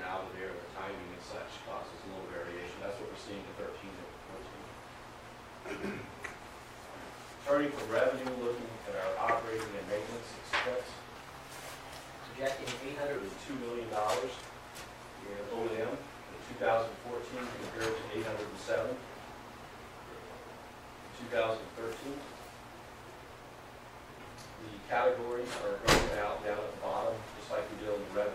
out of there. The timing and such causes a little variation. That's what we're seeing in 13 and 14. Turning to revenue, looking at our operating and maintenance expense, projecting $802 million in O&M in 2014 compared to 807 in 2013. The categories are broken out down at the bottom, just like we did on the revenue.